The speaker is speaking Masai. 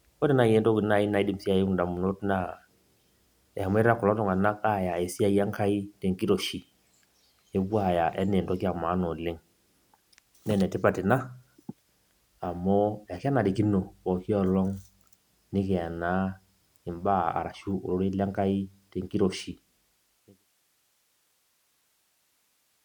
Ore nai entoki naidim si ayeu indamunot naa, eshomoita kulo tung'anak aya esiai Enkai tenkiroshi, nepuo aya enaa entoki emaana oleng. Nenetipat ina, amu ekenarikino pooki olong nikiya naa imbaa arashu ororei lenkai tenkiroshi, nikiya enaa entoki etipat oleng.